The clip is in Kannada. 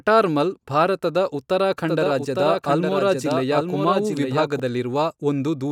ಕಟಾರ್ ಮಲ್ ಭಾರತದ ಉತ್ತರಾಖಂಡ ರಾಜ್ಯದ ಅಲ್ಮೋರಾ ಜಿಲ್ಲೆಯ ಕುಮಾವು ವಿಭಾಗದಲ್ಲಿರುವ ಒಂದು